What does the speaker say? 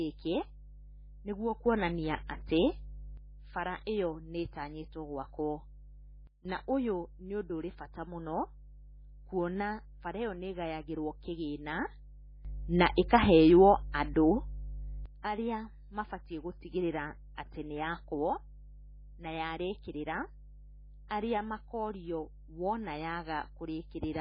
gĩkĩ, nĩguo kuonania atĩ, bara ĩyo nĩ ĩtanyĩtwo gwakwo. Na ũyũ nĩ ũndũ ũrĩ bata mũno kuona bara ĩyo nĩ ĩgayagĩrwo kĩgĩna, na ĩkaheo andũ arĩa mabatiĩ gũtigĩrĩra atĩ nĩ yakwo, na yarĩkĩrĩra, arĩa makorio wona yaga kũrĩrĩkĩrĩra.